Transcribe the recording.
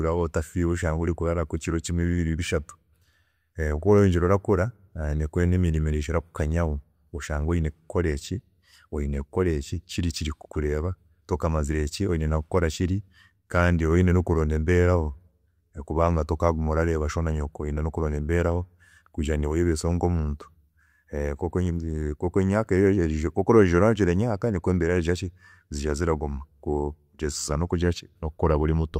waaba otafiireyo oshange oyine kuraarakwe ekiro kimwe bibiri bishatu, okworeyongyera orakura nikwe nemirimo eriija erakukanyaho, oshange oyine kukora eki, kinu kiri kukureeba oshange oyine kukora kiri, kandi oraba oyine kubara embeeraho kubanga otakaaguma arareeba sho na nyoko, oyine nokubara embeeraho kugira ngu niiwe oyebiiseho nkomuntu, nkoku oriija oreyongyera emyaaka nikwe nembeera ziriija ziraguma kugyezesa nokukora ki, buri muntu.